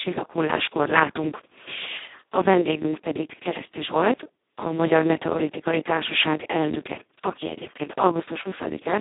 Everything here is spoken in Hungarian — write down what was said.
csillaghulláskor látunk. A vendégünk pedig Kereszti Zsolt, a Magyar Meteoritikai Társaság elnöke, aki egyébként augusztus 20-án